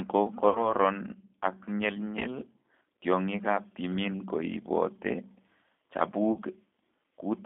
ko koron ak nyelnyel, tiongik ab timin koibotee chabuuk, kuutik